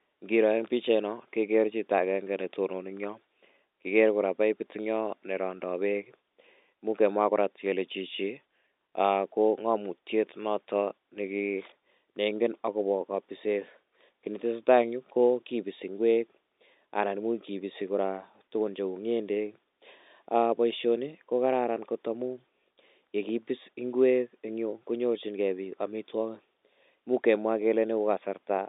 Ngiro eng' pichaino kekere chito agenge ne tononi eng' yo. Kikere kora papit en yo ne randai peek. Imuch kemwa kora kele chichi ko ng'amutiet notok ne ingen akopa kapiset. Ki ne tese tai eng' ko kipisi ngwek anan kipisi kora tugun cheu ng'endek. Poishoni ko kararan kot missing' amu ye kipis ngwek eng' yu konyorchingei piik amitwogik. Imuch kemwa kele ni ko kasarta